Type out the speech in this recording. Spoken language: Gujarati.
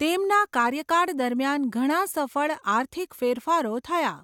તેમના કાર્યકાળ દરમિયાન ઘણા સફળ આર્થિક ફેરફારો થયા.